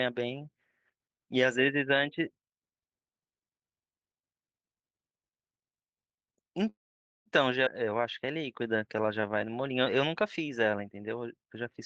bem. E às vezes antes. Então, já, é eu acho que é líquida, que ela já vai no molinho. Eu, eu nunca fiz ela, entendeu? Eu já fiz